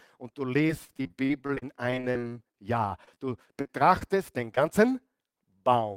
Und du lest die Bibel in einem Jahr. Du betrachtest den ganzen Baum.